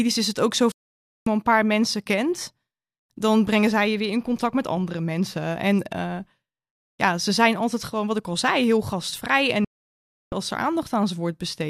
is het ook zo eenmaal een paar mensen kent dan brengen zij je weer in contact met andere mensen. En eh, ja, ze zijn altijd gewoon, wat ik al zei, heel gastvrij en als er aandacht aan ze wordt besteed.